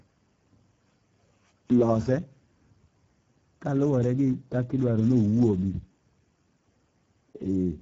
,lose kaluwore gi kaka idwaro nowuogi.